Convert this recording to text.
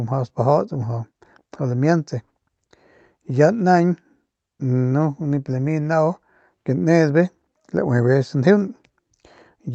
mjau spajauts mjau lamiantse y ya naañ nu nip lami lami nau ke needbe laube sanjeung